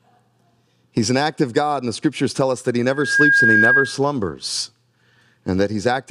He's an active God, and the scriptures tell us that he never sleeps and he never slumbers, and that he's active